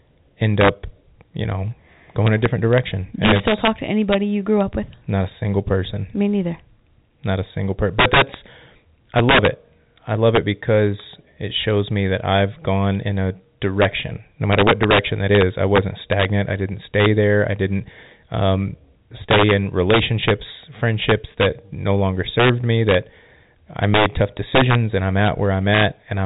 end up, you know, going a different direction. Do and you still talk to anybody you grew up with? Not a single person. Me neither. Not a single person. But that's, I love it. I love it because it shows me that I've gone in a direction, no matter what direction that is. I wasn't stagnant. I didn't stay there. I didn't um, stay in relationships, friendships that no longer served me, that I made tough decisions and I'm at where I'm at and I'm